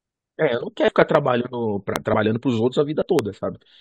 É, eu não quero ficar trabalhando para trabalhando para os outros a vida toda, sabe?